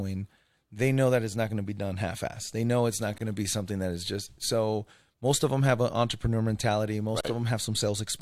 doing – they know that it's not going to be done half-assed. They know it's not going to be something that is just so. Most of them have an entrepreneur mentality. Most right. of them have some sales